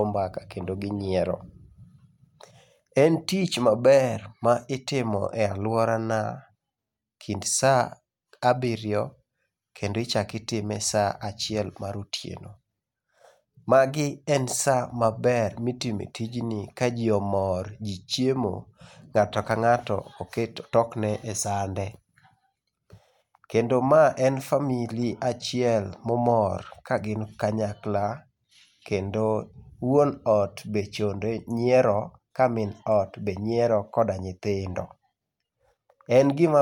mbaka kendo ginyiero. En tich maber ma itimo e aluorana kind saa abiriyo kendo ichako itime saa achiel mar otieno. Magi en saa maber mitime tijni kaji omor, ji chiemo. Ng'ato ka ng'ato oket otokne esande. Kendo ma en famili achiel momor, kagin kanyakla kendo wuon ot be chonde nyiero, ka min ot bende nyiero, koda nyithindo. En gima